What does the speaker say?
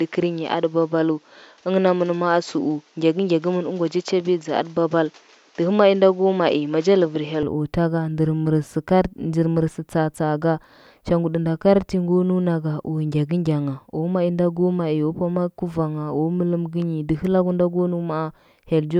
kɚrnyi aɗɚ babala ɚngɚ namɚn maatsuu, ngyagɚngya gɚmɚn ɚngwa ja chabiyadza aɗɚ babalu dɚhɚ mai nda go ai maja lɚrɚr hyel o caga ndɚr sɚ kar, nɚɚr mɚrsɚ tsaatsaa ga shangudɚ nda karti ngo nunago o ngyagɚngyangha, omai nda go mai o pama guuangha, o mɚlɚ gɚhi, o dɚhɚ lagu nda go nɚu maa hyel jo